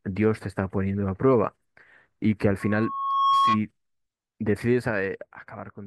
Dios te está poniendo a prueba y que al final... Si decides eh, acabar con